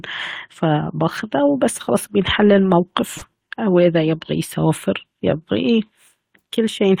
فباخدها وبس خلاص بينحل الموقف او اذا يبغي يسافر يبغي اي كل شي ينحل